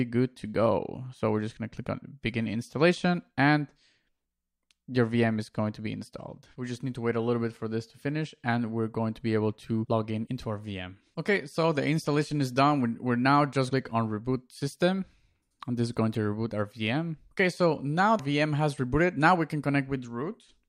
good to go so we're just going to click on begin installation and your VM is going to be installed. We just need to wait a little bit for this to finish and we're going to be able to log in into our VM. Okay, so the installation is done. We're now just click on reboot system and this is going to reboot our VM. Okay, so now VM has rebooted, now we can connect with root